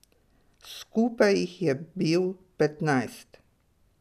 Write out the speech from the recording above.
Skupaj jih je bil petnajst.